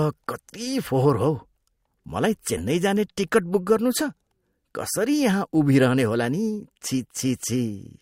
कति फोहोर हौ! मलाई चेन्नई जाने टिकट बुक गर्नू छ, कसरी यहाँ उभिरहने होला नि! छिः छिः छिः!